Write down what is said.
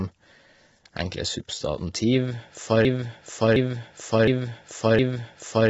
enkle substantiv, farger,